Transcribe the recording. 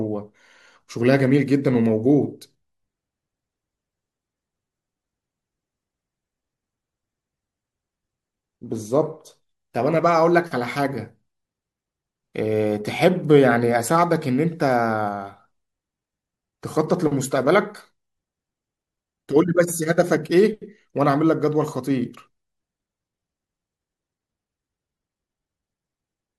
و- وشغلها جميل جدا وموجود بالظبط طب انا بقى اقول لك على حاجة اه تحب يعني اساعدك ان انت تخطط لمستقبلك تقول لي بس هدفك ايه وانا اعمل لك جدول خطير